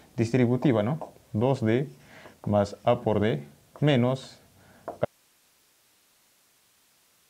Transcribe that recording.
Distributiva, ¿no? 2d más A por D menos, acá